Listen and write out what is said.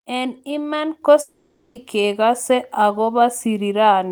en iman kegase agoba sirirani